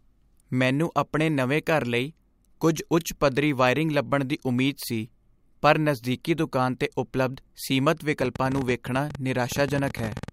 ਮੈਨੂੰ ਆਪਣੇ ਨਵੇਂ ਘਰ ਲਈ ਕੁਝ ਉੱਚ ਪੱਧਰੀ ਵਾਇਰਿੰਗ ਲੱਭਣ ਦੀ ਉਮੀਦ ਸੀ, ਪਰ ਨਜ਼ਦੀਕੀ ਦੁਕਾਨ 'ਤੇ ਉਪਲਬਧ ਸੀਮਤ ਵਿਕਲਪਾਂ ਨੂੰ ਵੇਖਣਾ ਨਿਰਾਸ਼ਾਜਨਕ ਹੈ।